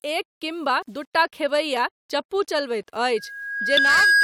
एक किम्बा दूटा खेबैया, चप्पू चलबैत अछि, जे नावकेँ